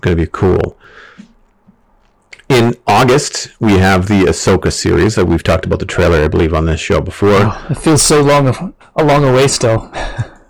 going to be cool. In August, we have the Ahsoka series that we've talked about the trailer, I believe, on this show before. Oh, it feels so long, a long away still.